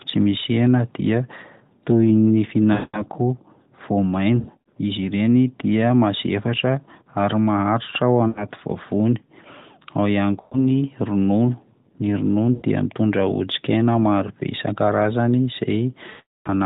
tsy misy hena dia toy ny fihinanako voamaina, izy ireny dia mazefatra ary maharitra ao anaty vavony, ao ihany ny ronono, ny ronono dia mitondra otrikaina marobe isan-karazany zay